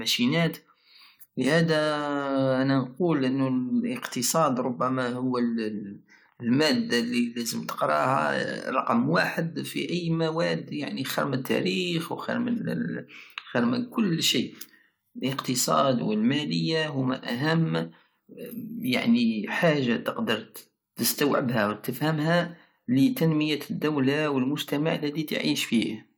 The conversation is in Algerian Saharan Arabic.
المشينان لهدا انا نقول ان الاقتصاد ربما هو المادة الي لازم تقراها رقم واحد في اي مواد يعني خير من التاريخ وخير من ال- كل شيء الاقتصاد والمالية هما اهم يعني حاجة تقدر تستوعبها وتفهمها لتنمية الدولة والمجتمع الدي تعيش فيه